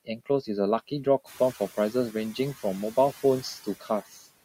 enclosed is a lucky draw coupon for prizes ranging from mobile phones to cars